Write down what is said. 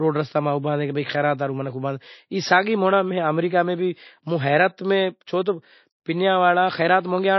ای ساگی مانڑاں میں ہوں حیرت میں پڑی گیو پنیا وارا تو ہر